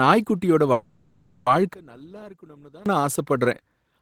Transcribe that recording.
நாய்க்குட்டியோட வாழ்க்க நல்லா இருக்கணும்னுதான் நான் ஆசப்படுறேன்,